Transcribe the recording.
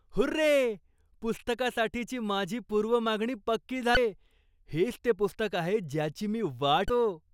Hurray! पुस्तकासाठीची माझी पूर्व मागणी पक्की झालीये. हेच ते पुस्तक आहे ज्याची मी वाट होतो.